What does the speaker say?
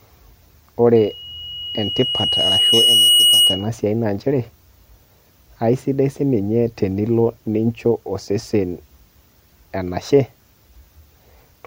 ore tipat, ashu ena tipat ena siai naa nchere, esidai sii ninye tenilo aisho osesen enashe.